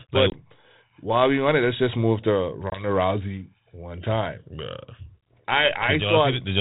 But while we on it, let's just move to Ronda Rousey one time. I I did y'all thought. See the, did